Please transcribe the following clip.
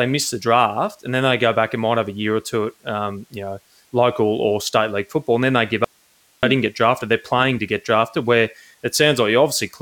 miss the draft, and then they go back and might have a year or two at um, you know local or state league football, and then they give hmm. didn't get drafted. They're playing to get drafted. Where it sounds like you obviously